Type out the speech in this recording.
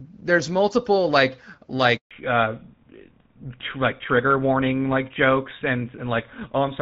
there's multiple like like uh tr- like trigger warning like jokes and and like oh I'm sorry